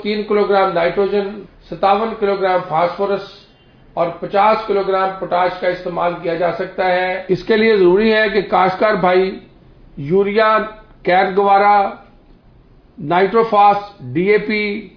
kilogram nitrogen सतावन kilogram phosphorus और 50 kilogram potash का इस्तेमाल किया जा सकता है इसके लिए जरूरी है कि काशकार भाई यूरिया कैर गवारा नाइट्रोफास डीएपी